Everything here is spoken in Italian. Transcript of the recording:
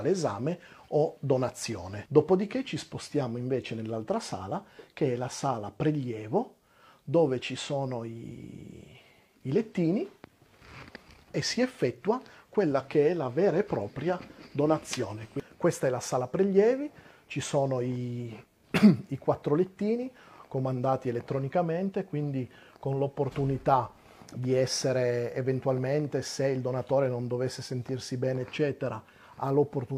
esame o donazione. Dopodiché ci spostiamo invece nell'altra sala, che è la sala prelievo, dove ci sono i, i lettini e si effettua quella che è la vera e propria donazione. Questa è la sala prelievi, ci sono i, i quattro lettini comandati elettronicamente, quindi con l'opportunità di essere eventualmente, se il donatore non dovesse sentirsi bene, eccetera, ha l'opportunità